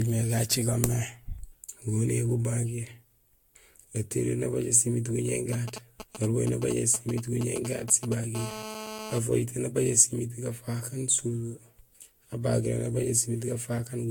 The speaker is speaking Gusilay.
mé gacigaam mé goniyee gubagiir. Atiyoree nabajé simiit guñéén gaat, arubahéén nabajé simiit guñéén gaat sibagiir, afojitéén nabajé simiit gafaak aan surubo, abaligéén nabajé simiit gafaak aan